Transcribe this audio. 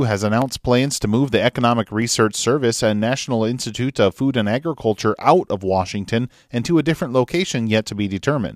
has announced plans to move the Economic Research Service and National Institute of Food and Agriculture out of Washington and to a different location yet to be determined.